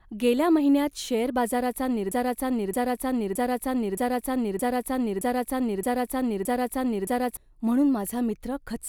गेल्या महिन्यात शेअर बाजाराचा निर्देशांक म्हणून माझा मित्र खचला